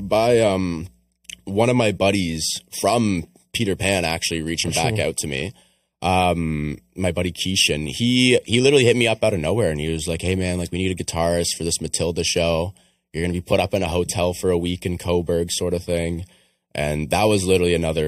by um one of my buddies from Peter Pan actually reaching oh, sure. back out to me. Um, my buddy Keishan, he he literally hit me up out of nowhere and he was like, "Hey man, like we need a guitarist for this Matilda show. You're gonna be put up in a hotel for a week in Cobourg, sort of thing." And that was literally another